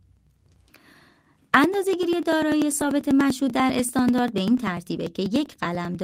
اندازه گیری دارایی ثابت مشهود در استاندارد به این ترتیبه که یک قلم دارایی